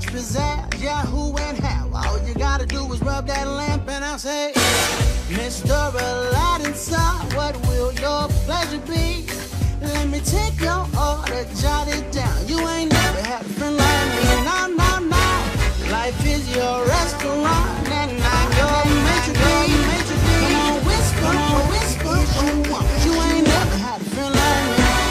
pizzazz, Who and how. All you gotta do is rub that lamp, and I'll say, Mr. Aladdin, sir, what will your pleasure be? Let me take your order, jot it down. You ain't never had a friend like me, no, no, no. Life is your restaurant.